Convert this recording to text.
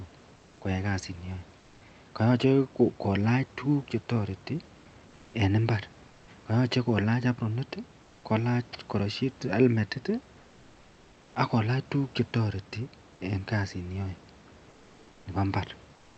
iroyu koyai kasit niyoe koyache kolach tuguk chetareti en imbar koyache kolach abronit akolach kartasit Alan ko elmetit akolach tuguk chetareti en kasit neyoe Nebo mbar